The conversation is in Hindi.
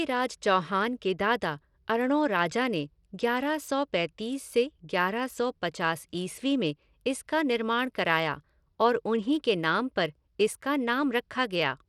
चौहान के दादा अर्णोराजा ने ग्यारह सौ पैंतीस से ग्यारह सौ पचास ईस्वी में इसका निर्माण कराया और उन्हीं के नाम पर इसका नाम रखा गया।